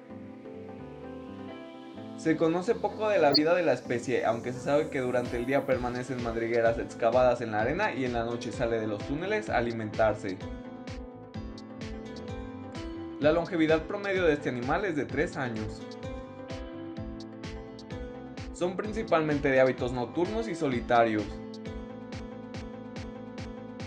Se conoce poco de la vida de la especie, aunque se sabe que durante el día permanecen madrigueras excavadas en la arena y en la noche sale de los túneles a alimentarse. La longevidad promedio de este animal es de 3 años. Son principalmente de hábitos nocturnos y solitarios.